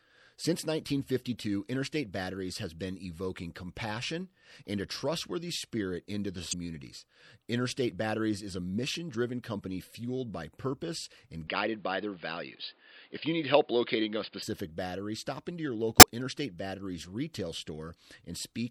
Since 1952, Interstate Batteries has been evoking compassion and a trustworthy spirit into the communities. Interstate Batteries is a mission driven company fueled by purpose and guided by their values. If you need help locating a specific battery, stop into your local Interstate Batteries retail store and speak